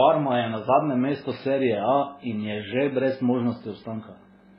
Parma je na zadnjem mestu serie A in je že brez možnosti obstanka.